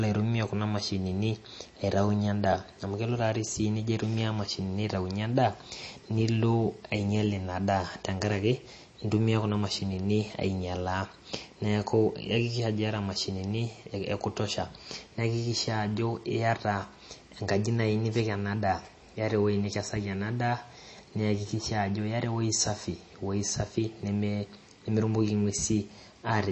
aitumiya kuna mashinini, aitayunyie edaa amu kelo nijio aitumiya imashinini ataunyie edaa nilo anyial ina daa neeku iyakikisha ajo iyata enkaji nipik nemenyikaki ing'uesi.